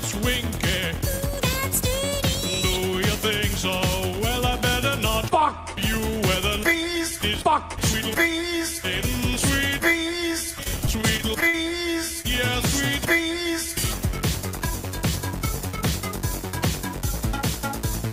its wing. Care. Ooh, that's dirty. Do your thing so oh, well. I better not fuck you. Whether bees is fuck sweet bees, sweet bees, sweet bees, yeah, sweet bees.